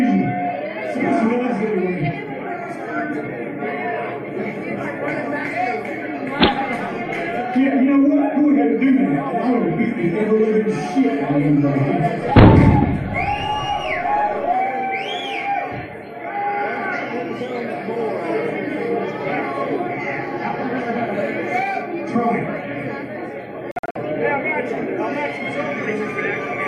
Special to us anyway. Yeah, you know what? Who had to do that? I would have beat the ever-living shit out of him. trying. I you.